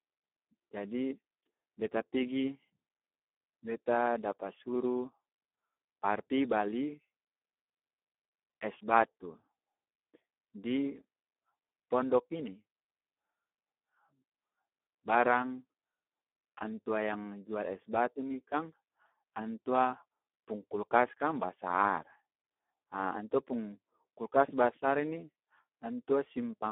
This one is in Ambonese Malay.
jadi beta pigi, beta dapa suru, par pi bali es batu di pondok ini barang antua yang jual es batu ini kang, antua pung kulkas kan'g basaaar, aa antua pung kulkas basar ini, antua simpang